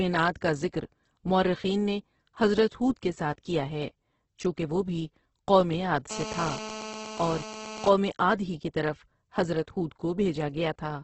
بن عاد کا ذکر مؤرخین نے حضرت ہودؑ کے ساتھ کیا ہے چونکہ وہ بھی قوم عاد سے تھا اور قوم عاد ہی کی طرف حضرت ہودؑ کو بھیجا گیا تھا ۔